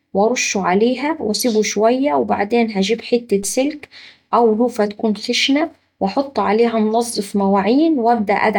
وارشه عليها واسيبه شوية وبعدين هجيب حتة سلك أو لوفة تكون خشنة وأحط عليها منظف مواعين وأبدأ أدعك